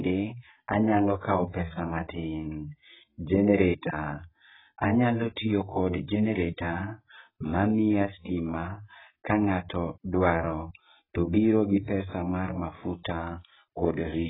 kinde anyalo kao pesa matin. Generator, anyalo tio kod generator mamia stima ka ng'ato dwaro to obiro gi pesa mar mafuta kod